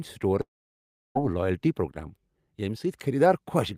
stores نوٚو loyalty programme ییٚمۍ سۭتۍ خریدار خۄش